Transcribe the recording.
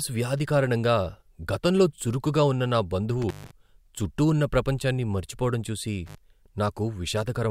వ్యాధి కారణంగా గతంలో చురుకుగా ఉన్న నా బంధువు చుట్టూ ఉన్న ప్రపంచాన్ని మరచిపోవడం చూసి నాకు విషాదకరం